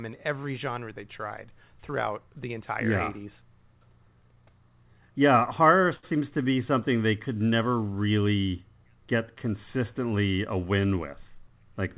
in every genre they tried throughout the entire yeah. 80s. Yeah, horror seems to be something they could never really get consistently a win with. Like